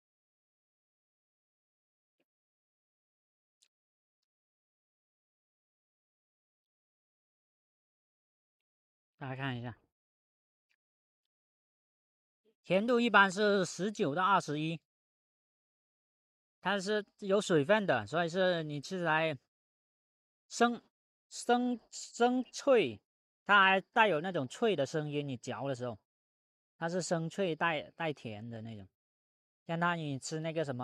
大家看一下，甜度一般是十九到二十一，它是有水分的，所以是你吃起来生生生脆，它还带有那种脆的声音。你嚼的时候，它是生脆带带甜的那种，相当于吃那个什